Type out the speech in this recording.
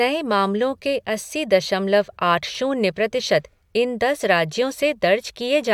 नए मामलों के अस्सी दशमलव आठ शून्य प्रतिशत इन दस राज्यों से दर्ज किए जा